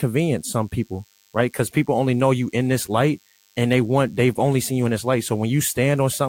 inconvenience some people right? Because people only know you in this light and they want they've only seen you in this light. So when you stand on something